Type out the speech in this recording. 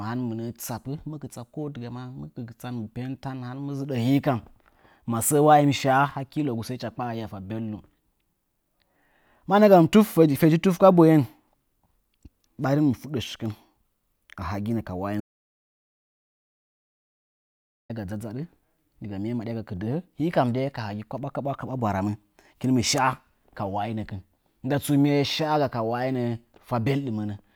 hɨn mɨ mɨnə'ə tsappɨ mɨ kɨtsa ko dɨgama mɨ zɨɗə hɨ kam masəə a hɨ mɨ shə hangkilowogu mɨ kpə hiya fa beldum. Mannə kam tuf feti tuf ka boyen ɓarin mɨ finɗɗə shikɨn a haginə ka whəinə maɗyaga dzadzadɨ, diga miya maɗyaga kɨɗahə, hagi kaɓwakaɓwa baramə hɨkin mɨ shə ka uhəməkɨn nda tsu miye shə ka whahəinə fa beldumənə